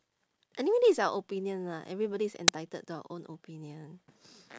anyway this is our opinion lah everybody is entitled to our own opinion